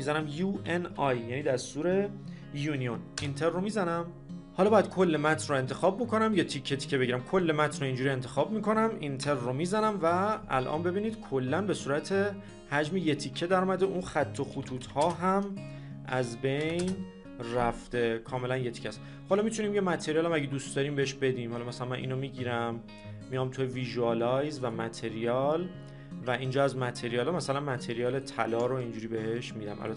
میزنم UNI یعنی دستور یونیون اینتر رو میزنم حالا باید کل متن رو انتخاب بکنم یا تیکه تیکه بگیرم کل متن رو اینجوری انتخاب میکنم اینتر رو میزنم و الان ببینید کلا به صورت حجم یه تیکه در اون خط و خطوط ها هم از بین رفته کاملا یه تیکه است حالا میتونیم یه متریال هم اگه دوست داریم بهش بدیم حالا مثلا من اینو میگیرم میام تو ویژوالایز و متریال و اینجا از متریال مثلا متریال طلا رو اینجوری بهش میدم البته